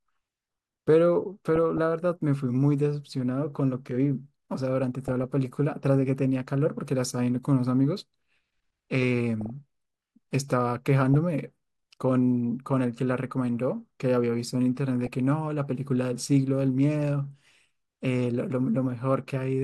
Pero, pero la verdad me fui muy decepcionado con lo que vi. O sea, durante toda la película, tras de que tenía calor porque la estaba viendo con unos amigos, eh, estaba quejándome con, con el que la recomendó, que había visto en internet de que no, la película del siglo del miedo, eh, lo, lo- lo mejor que hay